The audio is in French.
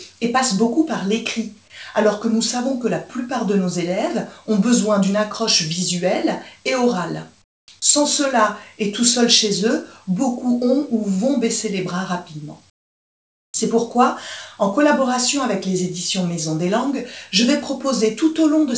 et passent beaucoup par l'écrit, alors que nous savons que la plupart de nos élèves ont besoin d'une accroche visuelle et orale. Sans cela et tout seul chez eux, beaucoup ont ou vont baisser les bras rapidement. C'est pourquoi, en collaboration avec les éditions Maison des Langues, je vais proposer tout au long de